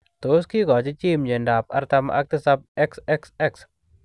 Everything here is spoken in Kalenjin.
Tos kigochinii chii miondoop artam ak tisap XXX?